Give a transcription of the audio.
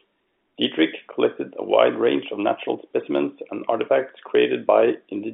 Dietrich collected a wide range of natural specimens and artifacts created by